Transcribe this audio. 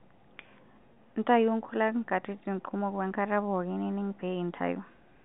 Ntayu nkulak nkatitin kumok wenkata pookin nining' pee intayu.